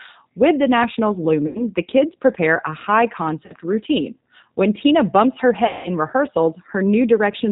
With the Nationals looming, the kids prepare a high concept routine. When Tina bumps her head in rehearsals, her new directions